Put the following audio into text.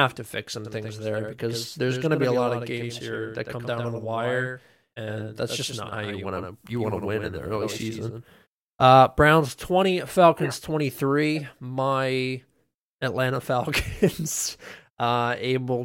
have to fix some things there because there's going to be a lot of games here that come down to the wire, and that's just not how you want to you want to win in the early season. Uh, Browns 20, Falcons 23. My Atlanta Falcons uh, able